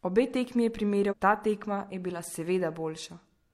Obe tekmi je primerjal "Ta tekma je bila seveda boljša.